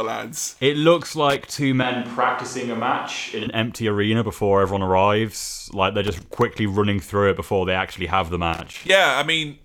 lads. It looks like two men practicing a match in an empty arena before everyone arrives. Like they're just quickly running through it before they actually have the match. Yeah, I mean,